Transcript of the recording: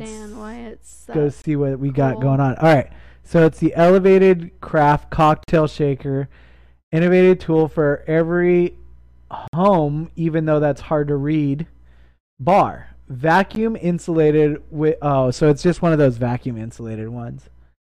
why it's go see what we cool. got going on. All right. So it's the elevated craft cocktail shaker, innovative tool for every home, even though that's hard to read, bar vacuum insulated with oh so it's just one of those vacuum insulated ones